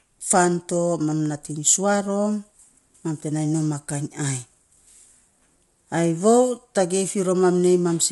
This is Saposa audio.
fan to mam nating sua rom mam te nai nom a kainy ainy ai vou tagei fi ro mam nei mam